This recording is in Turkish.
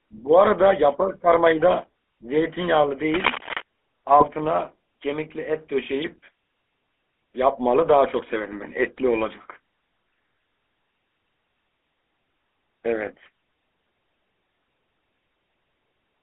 Bu arada yaprak sarmayı da zeytinyağlı değil altına kemikli et döşeyip yapmalı daha çok severim ben. Etli olacak. Evet.